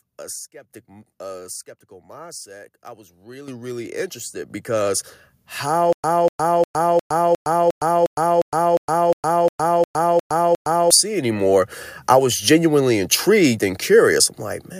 a skeptic, a skeptical mindset. I was really, really interested because how UFC anymore, I was genuinely intrigued and curious. I'm like,